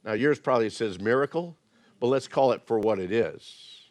Now, yours probably says miracle, but let's call it for what it is.